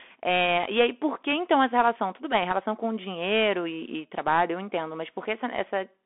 É, e aí, por que então essa relação? Tudo bem, relação com dinheiro e, e trabalho, eu entendo, mas por que essa, essa